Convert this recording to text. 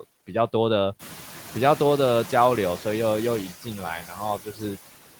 比较多的比较多的交流，所以又又引进来，然后就是。